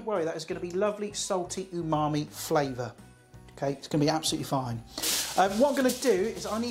worry, that is gonna be lovely, salty, umami flavor. Okay, it's gonna be absolutely fine. Um, what I'm gonna do is I need